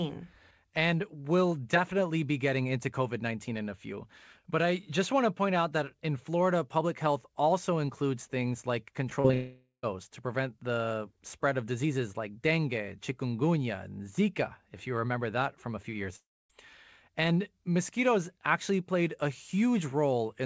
and we'll definitely be getting into COVID 19 in a few. But I just want to point out that in Florida, public health also includes things like controlling mosquitoes to prevent the spread of diseases like dengue, chikungunya, and Zika, if you remember that from a few years And mosquitoes actually played a huge role in